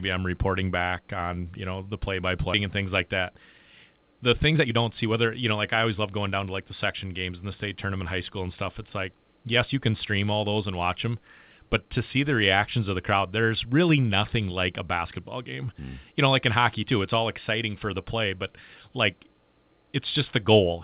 I'm reporting back on you know the play by play and things like that the things that you don't see whether you know like i always love going down to like the section games in the state tournament high school and stuff it's like yes you can stream all those and watch them but to see the reactions of the crowd, there's really nothing like a basketball game. Mm. You know, like in hockey too, it's all exciting for the play, but like it's just the goal,